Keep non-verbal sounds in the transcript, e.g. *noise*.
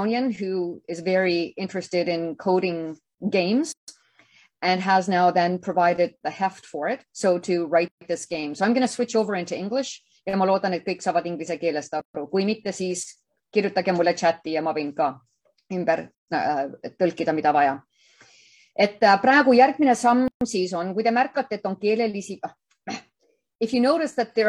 Estonian who is very interested in coding games and has now then provided the heft for it. So to write this game. So I'm going to switch over into English ja ma loodan, et kõik saavad inglise keelest aru, kui mitte, siis kirjutage mulle chati ja ma võin ka ümber äh, tõlkida, mida vaja et äh, praegu järgmine samm siis on, kui te märkate, et on keelelisi. Ah, *clears throat* if you notice that there